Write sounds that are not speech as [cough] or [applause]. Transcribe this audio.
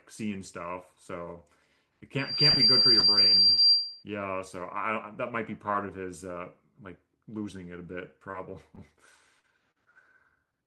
seeing stuff. So. It can't can't be good for your brain. Yeah, so I that might be part of his uh like losing it a bit problem. [laughs]